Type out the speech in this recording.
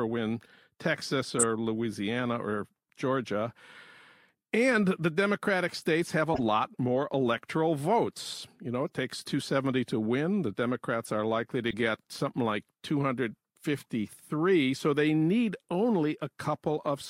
win Texas or Louisiana or Georgia. And the Democratic states have a lot more electoral votes. You know, it takes 270 to win. The Democrats are likely to get something like 253, so they need only a couple of